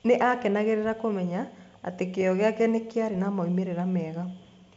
Nĩ akenagĩra kũmenya atĩ kĩyo gĩake nĩ kĩraarĩ na moimĩrĩro mega.